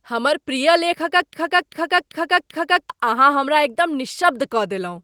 हमर प्रिय लेखकक अहाँ हमरा एकदम निःशब्द कऽ देलहुँ।